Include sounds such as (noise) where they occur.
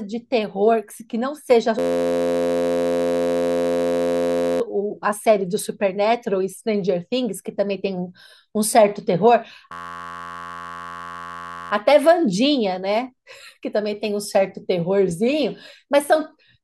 de terror que se- que não seja o- a série do Supernatural e Stranger Things, que também tem um, um certo terror, até Vandinha, né? (laughs) Que também tem um certo terrorzinho, mas são